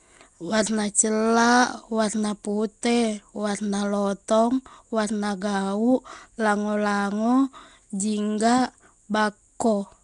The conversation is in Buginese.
Warna cellaq warna pute warna lotong warna gauq lango-lango jingga bakko